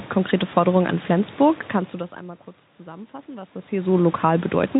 habt konkrete Forderungen an Flensburg, kannst du das einmal kurz zusammenfassen, was das hier so lokal bedeuten